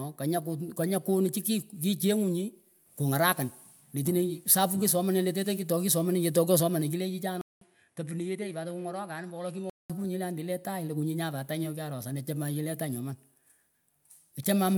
kanyah kaut kanyah nkonuchih ki kichengunyih kungarakin letineh kisomeneh leteteh tokisomenenyeh tohkyosomenah chileh chichah noo tepunuh yeteyih pat tohkungorokanin ombo wolo kimowan skull nyileh leh tagh likuhnyinyah pat tany nyoh kyorosan achaman nyileh tany nyoman achaman